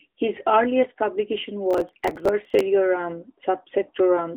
His earliest publication was Adversariorum subsectorum